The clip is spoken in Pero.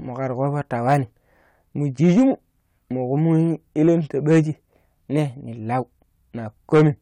mukar kovoo ta nwanim mu jijimu, kumu elemu to ɓaaji ne ni lau na kwo wem.